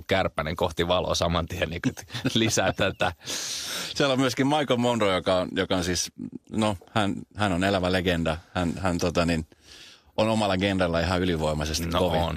kärpänen kohti valoa saman tien niin kuin lisää tätä. Siellä on myöskin Michael Monroe, joka on, joka on siis, no hän, hän on elävä legenda. Hän, hän tota niin, on omalla genrellä ihan ylivoimaisesti no kovin. On.